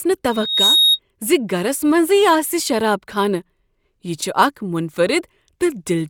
نہ توقع زِگرس منزٕے آسہ شراب خانہ، یہ چھ اکھ منفرد تہٕ